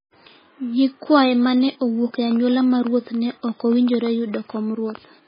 nyikwaye ma ne wuok e anyuola mar ruoth ne ok owinjore yudo kom ruoth,